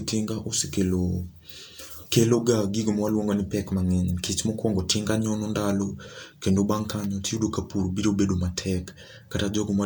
tinga osekelo, keloga gigo mwaluongo ni pek mang'eny nikech mokwongo tinga nyono ndalo, kendo bang' kanyo tiyudo ka pur biro bedo matek kata jogo ma